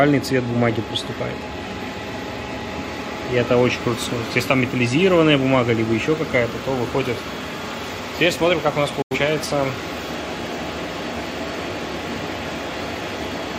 цвет бумаги приступает. И это очень круто смотрится. Если там металлизированная бумага, либо еще какая-то, то выходит. Теперь смотрим, как у нас получается